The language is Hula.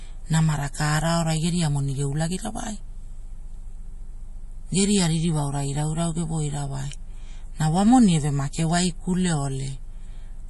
namara kaara aorai geria moni geulagirawai. Geria ririwa aura woo vagi gewoinawai. Na wamoni eve make waikule ole,